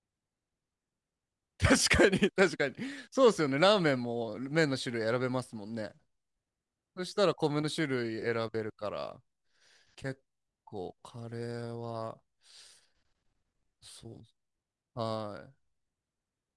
確かに、確かに。そうですよね。ラーメンも麺の種類選べますもんね。そしたら米の種類選べるから、結構カレーは、そう、は